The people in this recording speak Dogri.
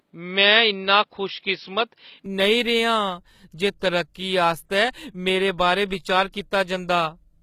मैं इन्नी खुशकिस्मत नेईं रेही आं जे तरक्की आस्तै मेरे बारै विचार कीता जंदा।